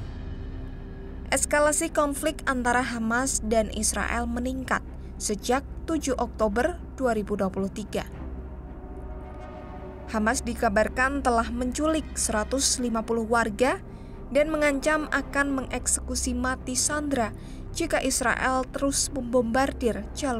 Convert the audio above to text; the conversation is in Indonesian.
Eskalasi konflik antara Hamas dan Israel meningkat sejak 7 Oktober 2023. Hamas dikabarkan telah menculik 150 warga dan mengancam akan mengeksekusi mati Sandra jika Israel terus membombardir jalur